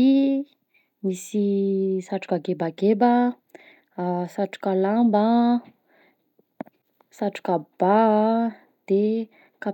misy satroka gebageba, a satroka lamba, satroka bà a de